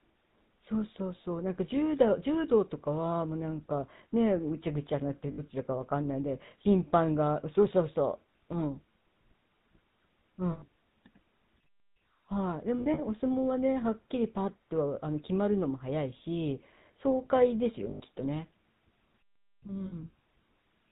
そうそうそう。なんか柔道、柔道とかはもうなんかね、ぐちゃぐちゃになってっちだかわかんないで、審判が、そうそうそう。うん、うん。はい、でもね、お相撲はね、はっきりパッとあの決まるのも早いし、爽快ですよね、きっとね。うん、